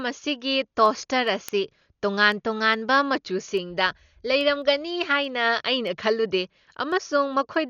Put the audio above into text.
ꯃꯁꯤꯒꯤ ꯇꯣꯁꯇꯔ ꯑꯁꯤ ꯇꯣꯉꯥꯟ ꯇꯣꯉꯥꯟꯕ ꯃꯆꯨꯁꯤꯡꯗ ꯂꯩꯔꯝꯒꯅꯤ ꯍꯥꯏꯅ ꯑꯩꯅ ꯈꯜꯂꯨꯗꯦ ꯑꯃꯁꯨꯡ ꯃꯈꯣꯏꯗ